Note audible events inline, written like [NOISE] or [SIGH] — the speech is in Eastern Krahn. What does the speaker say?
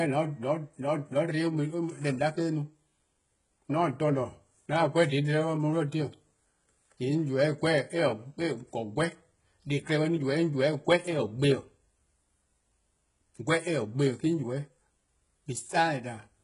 [HESITATION] :mo :on dba-eh deh :on 'da eh-eh no. :moe :on se 'o dha :ne, :mor :on 'da 'gweh :dhe :daa dih 'o eh mu 'o dih :dhe. :yee' 'on ybeh-eh gweh, [HESITATION] deh-a klehkpeh 'on ybeh-a 'on ybeh-' 'gweh-: 'dekorn: gbe-:. 'Gweh-a 'dekorn: gbe-: me-: 'on ybeh. Beside that,